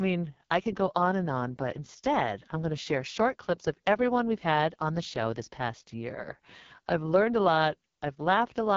mean, I could go on and on, but instead, I'm going to share short clips of everyone we've had on the show this past year. I've learned a lot, I've laughed a